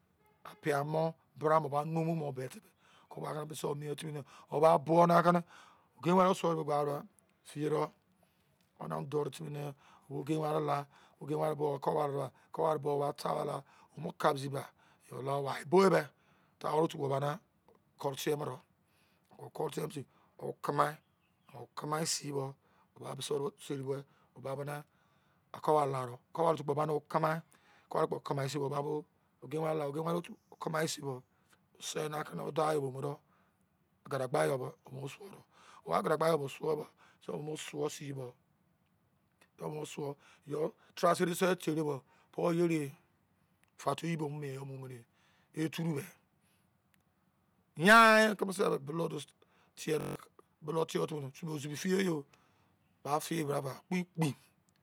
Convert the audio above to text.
Opia mo bra mo ba mumu mo bẹ te be kobo ba suo mien timi ne o ba bo na kene oge ware do suo gba do fe dou o ne on dure timi ne oge ware la oge ware kpo ko ware bo tawa la emu ka zi ba dolo wa bo be tare otu bo amene kore tie mo do o koro tie mo sin o kamai oka mai sin ba bo mise yo do seri be o ba bo ne oko ware laro oka ware otu kpo ba wo kamai sin bo woba bo oge ware la oge ware otu okamai sin bo se na ke o dau yo ke mu dou, agadagba yo ke wo mu suo do mene wo agadagba yo suo bo so wo mo suo sin bo yo suwa suo tero bo po yere ye fa tei ke wo mo mien yo mu mene ye turu wei yain keme se bulou te otu ozi feye o ba fe bra ba kpin